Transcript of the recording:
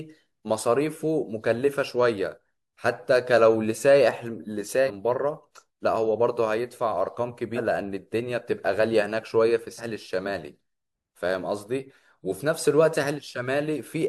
مصاريفه مكلفة شوية حتى كلو لسايح لسايح من بره لا هو برضه هيدفع ارقام كبيرة لان الدنيا بتبقى غالية هناك شوية في الساحل الشمالي فاهم قصدي وفي نفس الوقت الساحل الشمالي في